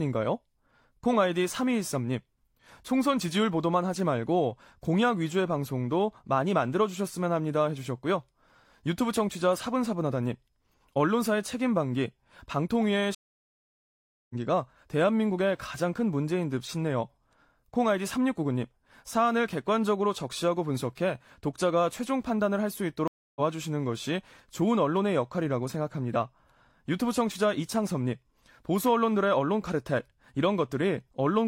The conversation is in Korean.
언론인가요? 콩 아이디 3213님. 총선 지지율 보도만 하지 말고 공약 위주의 방송도 많이 만들어주셨으면 합니다 해주셨고요. 유튜브 청취자 사분사분하다님. 언론사의 책임 방기, 방통위의 방기가 대한민국의 가장 큰 문제인 듯 싶네요. 콩 아이디 3699님. 사안을 객관적으로 적시하고 분석해 독자가 최종 판단을 할 수 있도록 도와주시는 것이 좋은 언론의 역할이라고 생각합니다. 유튜브 청취자 이창섭님. 보수 언론들의 언론 카르텔, 이런 것들이 언론